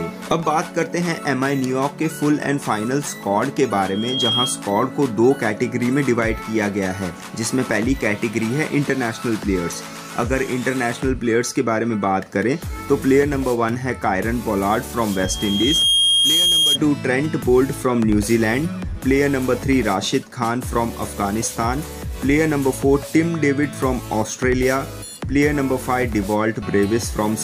अब बात करते हैं एम आई न्यूयॉर्क के फुल एंड फाइनल स्कॉड के बारे में जहां स्कॉड को दो कैटेगरी में डिवाइड किया गया है जिसमें पहली कैटेगरी है इंटरनेशनल प्लेयर्स अगर इंटरनेशनल प्लेयर्स के बारे में बात करें तो प्लेयर नंबर वन है Kieron Pollard from West Indies player number two Trent Boult from New Zealand player number three Rashid Khan from Afghanistan player number four Tim David from Australia player number 5 Dewalt Brevis from